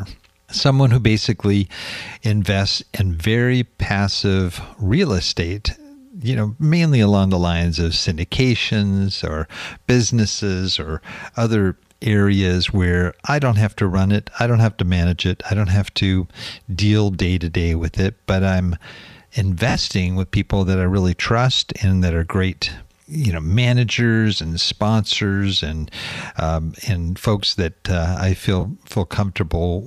Someone who basically invests in very passive real estate you know, mainly along the lines of syndications or businesses or other areas where I don't have to run it, I don't have to manage it, I don't have to deal day to day with it, but I'm investing with people that I really trust and that are great you know managers and sponsors and um, and folks that uh, I feel feel comfortable